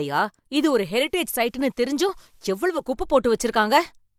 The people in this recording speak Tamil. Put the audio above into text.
இல்லையா? இது ஒரு ஹெரிடேஜ் சைட்டுன்னு தெரிஞ்சும் எவ்வளவு குப்ப போட்டு வெச்சுருக்காங்க.